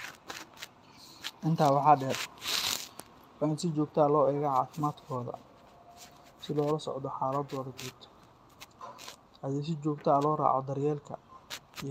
Intaa waxaa dheer, waa in si joogto ah loo eegaa caafimaadkooda si loola socdo xaaladdooda guud. Haddii si joogto ah loo raaco daryeelka iyo